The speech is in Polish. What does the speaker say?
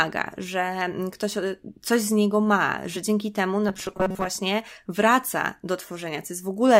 pomaga, że ktoś e, coś z niego ma, że dzięki temu na przykład właśnie wraca do tworzenia, co jest w ogóle